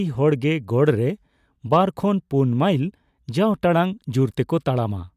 ᱦᱚᱲ ᱜᱮ ᱜᱚᱲ ᱨᱮ ᱵᱟᱨ ᱠᱷᱚᱱ ᱯᱩᱱ ᱢᱟᱭᱤᱞ ᱡᱟᱣ ᱴᱟᱲᱟᱝ ᱡᱩᱨ ᱛᱮᱠᱚ ᱛᱟᱲᱟᱢᱟ ᱾